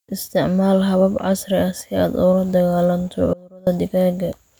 Isticmaal hababka casriga ah si aad ula dagaallanto digaagga.